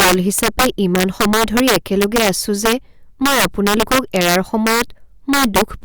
দল হিচাপে ইমান সময় ধৰি একেলগে আছো যে মই আপোনালোকক এৰাৰ সময়ত মই দুখ